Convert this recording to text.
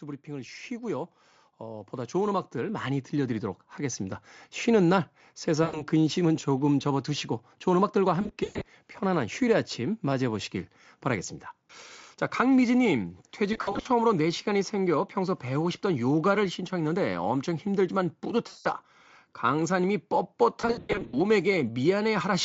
브리핑을 쉬고요. 어, 보다 좋은 음악들 많이 들려드리도록 하겠습니다. 쉬는 날 세상 근심은 조금 접어두시고 좋은 음악들과 함께 편안한 휴일 아침 맞이해보시길 바라겠습니다. 자, 강미지님, 퇴직하고 처음으로 4시간이 생겨 평소 배우고 싶던 요가를 신청했는데 엄청 힘들지만 뿌듯합니다. 강사님이 뻣뻣한 제 몸에게 미안해 하라시,